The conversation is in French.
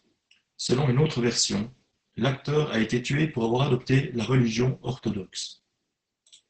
Selon une autre version, l'acteur a été tué pour avoir adopté la religion orthodoxe.